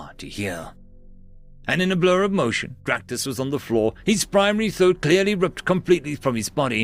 to hear. And in a blur of motion, Dractus was on the floor, his primary throat clearly ripped completely from his body,